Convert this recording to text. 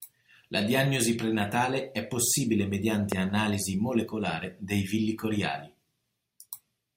La diagnosi prenatale è possibile mediante analisi molecolare dei villi coriali.